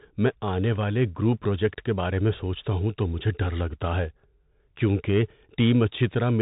میں آنے والے گروپ پراجیکٹ کے بارے میں سوچتا ہوں تو مجھے ڈر لگتا ہے کیونکہ ٹیم اچھی طرح